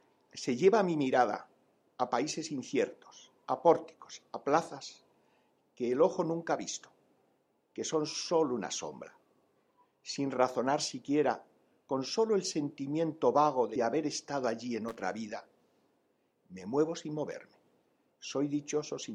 se lleva mi mirada a países inciertos, a pórticos, a plazas que el ojo nunca ha visto, que son sólo una sombra, sin razonar siquiera, con sólo el sentimiento vago de haber estado allí en otra vida. Me muevo sin moverme, soy dichoso sin